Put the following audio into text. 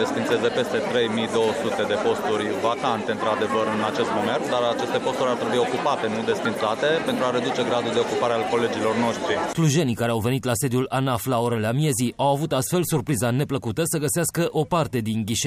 desfințeze peste 3200 de posturi vacante, într-adevăr, în acest moment, dar aceste posturi ar trebui ocupate, nu desfințate, pentru a reduce gradul de ocupare al colegilor noștri. Slujenii care au venit la sediul ANAF la orele amiezii au avut astfel surpriza neplăcută să găsească o parte din ghișe